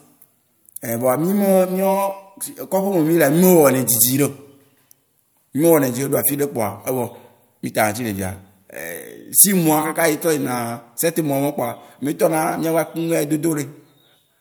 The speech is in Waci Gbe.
Ɛ vɔa, mí me- míawoa koƒe me mí lea, mí me wɔ nɛ dzidzi ɖe oo. Mí me wɔ nɛ dzidzi ɖe wo, ne eɖo afi ɖe kpoa, mí ta na tsi ɖevia. Ɣleti ame ade kaka tsɔ yina adre mawó kpoa, mí tɔna mía be akumea dodo ne